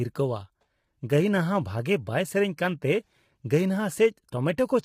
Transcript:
ᱦᱤᱨᱠᱷᱟᱹᱣᱟ ᱾ ᱜᱟᱭᱱᱟᱦᱟ ᱵᱷᱟᱜᱮ ᱵᱟᱭ ᱥᱮᱨᱮᱧ ᱠᱟᱱᱛᱮ ᱜᱟᱭᱱᱟᱦᱟ ᱥᱮᱡ ᱴᱚᱢᱮᱴᱳ ᱠᱚ